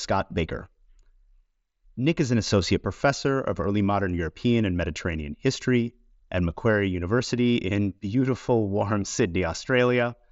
Scott Baker. Nick is an associate professor of early modern European and Mediterranean history at Macquarie University in beautiful, warm Sydney, Australia